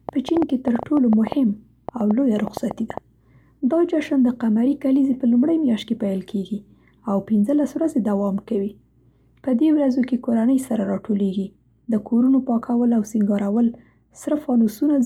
په چین کې تر ټولو مهم او لویه رخصتي ده. دا جشن د قمري کلیزې په لومړۍ میاشت کې پیل کیږي او ۱۵ ورځې دوام کوي. په دې ورځو کې، کورنۍ سره راټولیږي، د کورونو پاکول او سینګارول، سره فانوسونه